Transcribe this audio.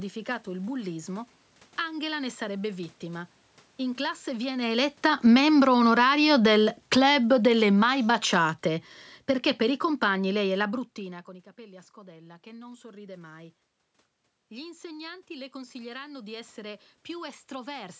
codificato il bullismo, Angela ne sarebbe vittima. In classe viene eletta membro onorario del Club delle Mai Baciate, perché per i compagni lei è la bruttina con i capelli a scodella che non sorride mai. Gli insegnanti le consiglieranno di essere più estroversa